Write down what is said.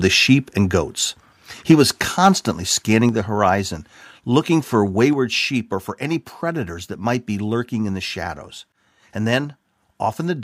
the sheep and goats. He was constantly scanning the horizon, looking for wayward sheep or for any predators that might be lurking in the shadows. And then, off in the